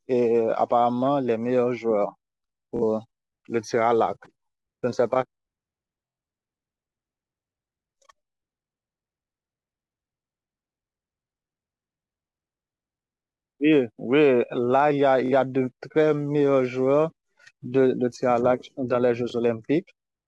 et, apparemment les meilleurs joueurs pour le tir à l'arc. Je ne sais pas. Oui, oui, là, il y a, il y a de très meilleurs joueurs de, de tir à l'arc dans les Jeux Olympiques.